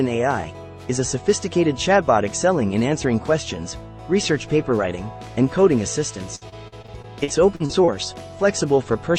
OpenAI, is a sophisticated chatbot excelling in answering questions, research paper writing, and coding assistance. It's open source, flexible for